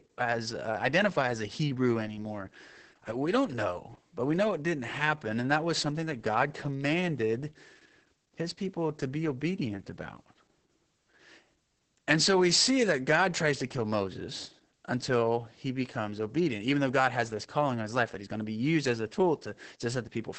as uh, identify as a Hebrew anymore. Uh, we don't know, but we know it didn't happen, and that was something that God commanded His people to be obedient about. And so we see that God tries to kill Moses until he becomes obedient, even though God has this calling on his life that he's going to be used as a tool to to set the people